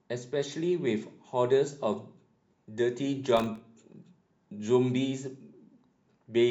especially with hordes of dirty zombies